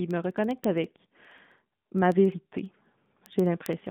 me reconnecte avec ma vérité, j'ai l'impression.